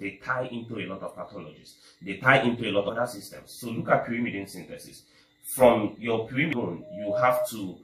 they tie into a lot of pathologies. They tie into a lot other systems. So look at pyrimidine synthesis. From your pyrimidine alone, you have to